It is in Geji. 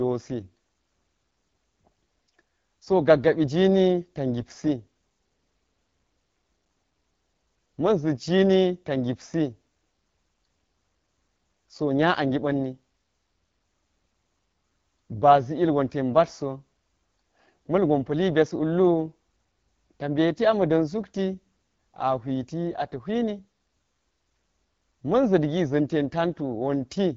adlosi so gaggabi jinita ngipsi ma̱n zit jini ta ngipsi so nya a ngiɓa̱nni ba zi ilgon ten mbatl so malgon pa̱li byas wullu ta mbeti ama da̱n sukti a hwiti a ta̱ hwini ma̱n zit gi za̱n ten tantu wonti